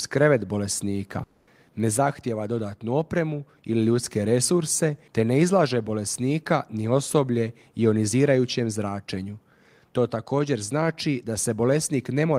krevet bolesnika ne zahtjeva dodatnu opremu ili ljudske resurse, te ne izlaže bolesnika ni osoblje ionizirajućem zračenju. To također znači da se bolesnik ne mora